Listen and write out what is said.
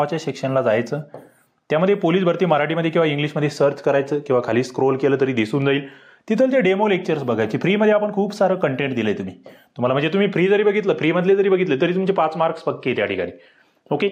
नावाच्या सेक्शनला जायचं त्यामध्ये पोलीस भरती मराठीमध्ये किंवा इंग्लिशमध्ये सर्च करायचं किंवा खाली स्क्रोल केलं तरी दिसून जाईल तिथं ते डेमो लेक्चर्स बघायचे फ्रीमध्ये आपण खूप सारं कंटेंट दिलं आहे तुम्ही तुम्हाला म्हणजे तुम्ही फ्री जरी बघितलं फ्रीमधले जरी बघितले तरी तुमचे पाच मार्क्स पक्के त्या ठिकाणी ओके